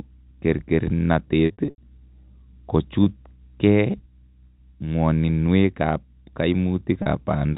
kerkernatet, kochuutkee, ng'woninwek ak kaimutik ab baanda